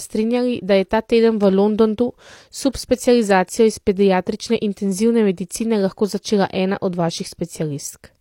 strinjali, da je ta teden v Londonu subspecializacijo iz pediatrične intenzivne medicine lahko začela ena od vaših specialistk?